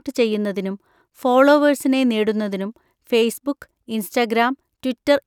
ചെയ്യുന്നതിനും ഫോളോവേഴ്സിനെ നേടുന്നതിനും ഫേസ്ബുക്ക്, ഇൻസ്റ്റാഗ്രാം, ട്വിറ്റർ